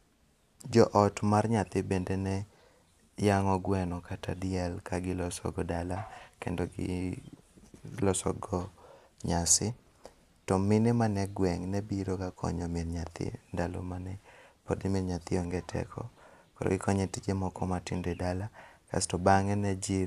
joot mar nyathi bende ne yang'o gweno kata diel ka gilosogo dala kendo gilosogo nyasi. To mine man egweng' ne biroga konyo min nyathi ndalo mane pod nyathi onge teko. Koro gikonye tije moko matindo e dala kasto bang'e ne ji